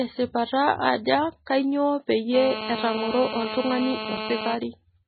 esipata aaja kanyioo peyie etang'oro oltung'ani osikari